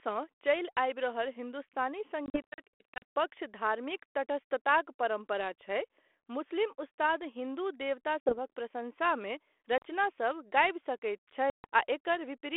चलि आबि रहल हिन्दुस्तानी सङ्गीतक एकटा पक्ष धार्मिक तटस्थताक परम्परा छै, मुस्लिम उस्ताद हिन्दू देवतासभक प्रशंसामे रचनासभ गाबि सकैत छथि आ एकर विपरीत